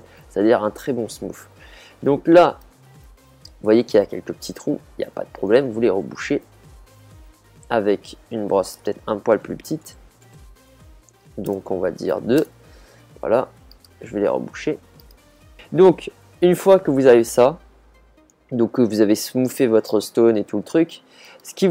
c'est-à-dire un très bon smooth. Donc là, vous voyez qu'il y a quelques petits trous, il n'y a pas de problème, vous les rebouchez avec une brosse peut-être un poil plus petite, donc on va dire 2, voilà, je vais les reboucher. Donc une fois que vous avez ça, donc que vous avez smoothé votre stone et tout le truc, ce qui